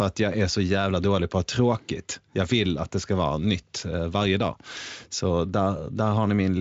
att jag är så jävla dålig på att ha tråkigt. Jag vill att det ska vara nytt eh, varje dag. Så där, där har ni min